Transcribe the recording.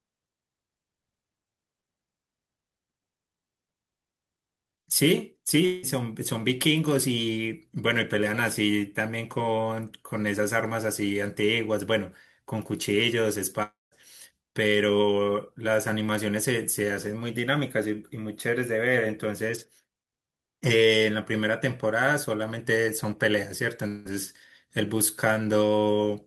Sí, sí, son, son vikingos y bueno, y pelean así también con, con esas armas así antiguas, bueno, con cuchillos, espadas, pero las animaciones se, se hacen muy dinámicas y, y muy chéveres de ver. Entonces, eh, en la primera temporada solamente son peleas, ¿cierto? Entonces, él buscando